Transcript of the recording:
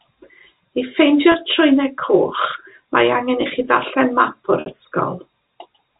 I ffeindio'r trwynau coch mae angen i chi ddarllen map o'r ysgol.